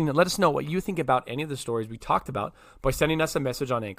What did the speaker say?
and let us know what you think about any of the stories we talked about by sending us a message on Anchor,